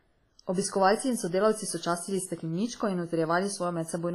Obiskovalci in sodelavci so častili stekleničko in utrjevali svojo medsebojno